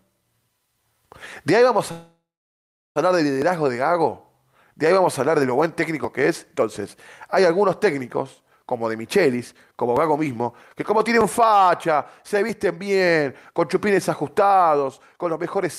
De ahí vamos a hablar del liderazgo de Gago. De ahí vamos a hablar de lo buen técnico que es. Entonces, hay algunos técnicos como de Michelis, como Gago mismo, que como tienen facha, se visten bien, con chupines ajustados, con los mejores